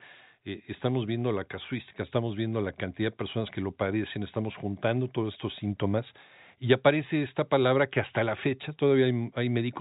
eh, estamos viendo la casuística, estamos viendo la cantidad de personas que lo padecen, estamos juntando todos estos síntomas y aparece esta palabra que hasta la fecha todavía hay, médicos